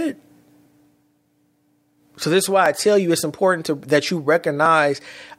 so this is why I tell you it's important to that you recognize